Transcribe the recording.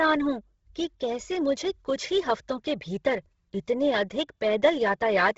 हैरान हूँ कि कैसे मुझे कुछ ही हफ्तों के भीतर इतने अधिक पैदल यातायात